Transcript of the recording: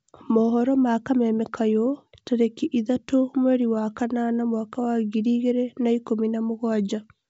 Mohoro ma kameme kayũ, tarĩki ithatu mweri wa kanana mwaka wa ngiri igĩrĩ na ikũmi na mũgwanja